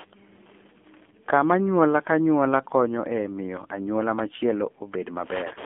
Kama anyuola ka anyuola konyo e miyo anyuola machielo obed maber.